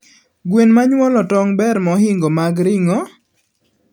Gwen manyuolo tong ber mahingo mag ringo?